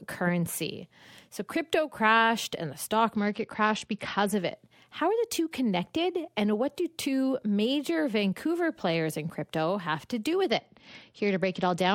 cryptocurrency. So, crypto crashed and the stock market crashed because of it. How are the two connected, and what do two major Vancouver players in crypto have to do with it? Here to break it all down